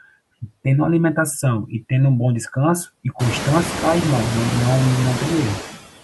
Tendo uma alimentação e tendo um bom descanso e constância, ah, irmão, não, não, não tem erro.